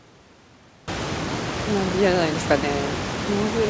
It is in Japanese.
なんでやらないんですかね。面